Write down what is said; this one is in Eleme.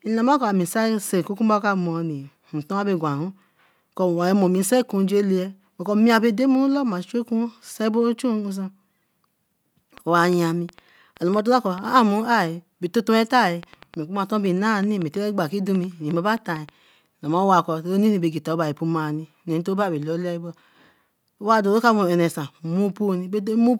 Nlama kor ami saise okunkunba ko mor uni. Nton abare gwaru kor waremomi kunje lae ma bere dey kun ma soekun, ochun nsa ya yea mi atiye labiri kor amuru ar see eta tin egba tin. Owa